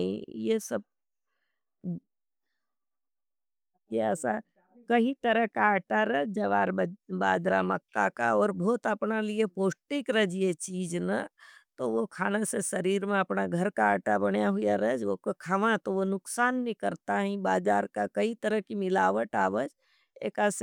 ये सब कई तरका आटा रज। जवार बाजरा मक्का का, और भोत अपना लिए पोष्टिक रज। ये चीज़न, तो वो खाने से सरीर में अपना घर का आटा बने हाँ हुया रज, वो खामा तो वो नुकसान नहीं करता हैं। बाजर का कई तरकी मिलावट आओज, एक आसे